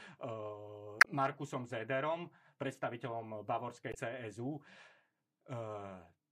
Markusom Zederom, predstaviteľom bavorskej CSU. E,